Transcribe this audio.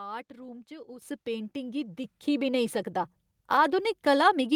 art room च उस painting गी दिक्खी बी नेईं सकदा, आधुनिक कला मिगी